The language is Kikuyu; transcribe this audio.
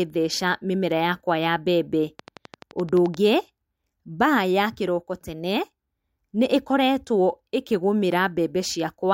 tũgĩtheca mĩmera yakwa ya mbembe. Ũndũ ũngĩ, mbaa ya kĩroko tene, nĩĩkoretwo ĩkĩgũmĩra mbembe ciakwa,